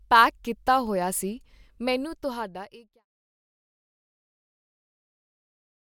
pack ਕੀਤਾ ਹੋਇਆ ਸੀ, ਮੈਨੂੰ ਤੁਹਾਡਾ ਇਹ ਕੈਮਰਾ ਬਹੁਤ ਵਧੀਆ ਲੱਗਿਆ ਅਤੇ ਤੁਹਾਡੇ